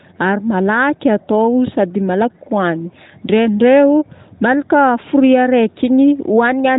ary malaky atao sady malaky hohanigna. Ndraindray ao malaka fruit araiky igny hohagnina